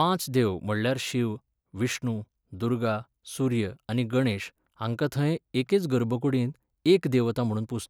पांच देव म्हणल्यार शिव, विष्णु, दुर्गा, सूर्य आनी गणेश हांकां थंय एकेच गर्भकुडींत एक देवता म्हूण पुजतात.